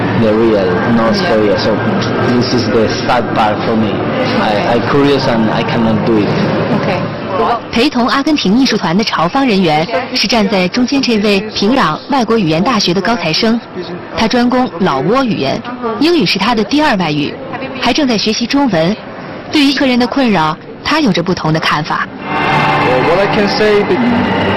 The real North Korea. So this is the s a d part for me. I I curious and I cannot do it. o 好。陪同阿根廷艺术团的朝方人员是站在中间这位平壤外国语言大学的高材生，他专攻老挝语言，英语是他的第二外语，还正在学习中文。对于客人的困扰，他有着不同的看法。Well, what I can say, you